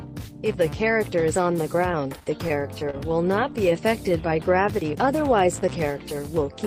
If the character is on the ground, the character will not be affected by gravity, otherwise the character will keep